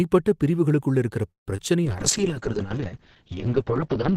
தனிப்பட்ட பிரிவுகளுக்குள்ள இருக்குற பிரச்சனைய அரசியலாக்குறதுனால எங்க பொழப்பு தான்